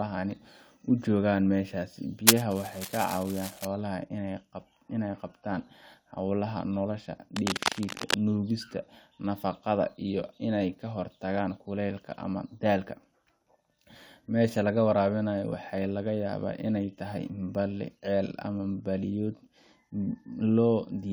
xoolahani u joogaan meeshaas. Biyaha waxay ka caawiyaan xoolaha inay qabtaan hawlaha nolosha sida dheefshiidka, nuugista nafaqada, iyo in ay ka hortagaan kuleylka ama daalka. Meesha laga waraabiyo waxaa laga yaabaa inay tahay balli, ceel, ama weel biyood loo